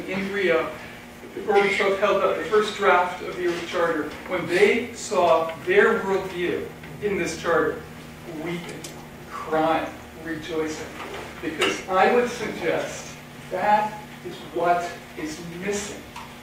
in Rio Gorbachev held up the first draft of the Earth Charter, when they saw their worldview in this charter, weeping, crying, rejoicing. Because I would suggest that is what is missing,